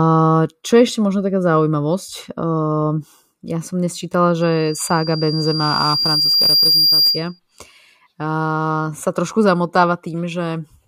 Čo je ešte možno taká zaujímavosť? Ja som dnes čítala, že Saga Benzema a francúzska reprezentácia sa trošku zamotáva tým, že